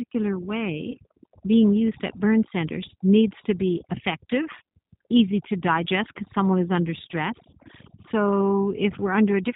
particular whey being used at burn centers needs to be effective, easy to digest because someone is under stress. So if we're under a different